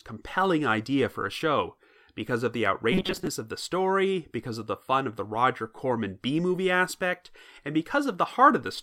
compelling idea for a show. Because of the outrageousness of the story, because of the fun of the Roger Corman B movie aspect, and because of the heart of the